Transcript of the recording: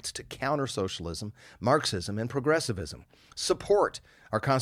to counter socialism, Marxism, and progressivism, support our